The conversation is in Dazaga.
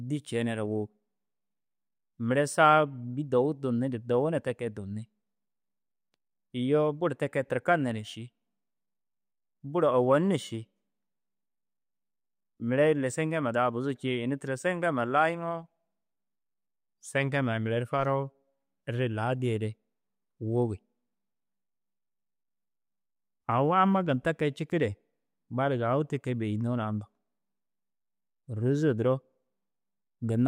dî cenere wug. Mire saa ru bî dowu dunnu dowu na te kee dunni iyoo buru te kee ti kee tirkane na ši buru owonu ši mire ille seke ma da buzu cii ini tira seŋke ma layiŋoo seŋkemayi mire ru faroo rii ladere wugi u amma duro na ta kaa cikire balik au te kee bênno na allau rôza duro ginna